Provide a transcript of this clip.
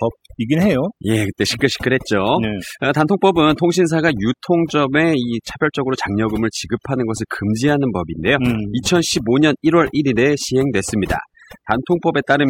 법이긴 해요. 예, 그때 시끌시끌했죠. 네. 어, 단통법은 통신사가 유통점에 이 차별적으로 장려금을 지급하는 것을 금지하는 법인데요. 음. 2015년 1월 1일에 시행됐습니다. 단통법에 따르면